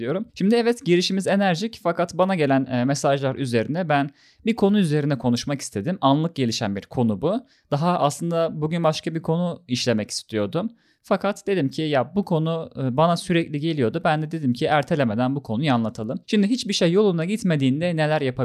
ediyorum. Şimdi evet girişimiz enerjik fakat bana gelen e, mesajlar üzerine ben bir konu üzerine konuşmak istedim. Anlık gelişen bir konu bu. Daha aslında bugün başka bir konu işlemek istiyordum. Fakat dedim ki ya bu konu e, bana sürekli geliyordu. Ben de dedim ki ertelemeden bu konuyu anlatalım. Şimdi hiçbir şey yoluna gitmediğinde neler